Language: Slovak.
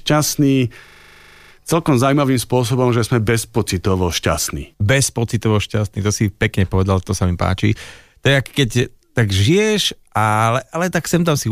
šťastní celkom zaujímavým spôsobom, že sme bezpocitovo šťastní. Bezpocitovo šťastní, to si pekne povedal, to sa mi páči. To je, keď tak žiješ, ale, ale tak sem tam si